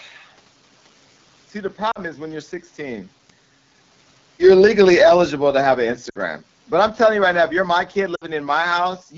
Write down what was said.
See, the problem is when you're 16, you're legally eligible to have an Instagram. But I'm telling you right now, if you're my kid living in my house,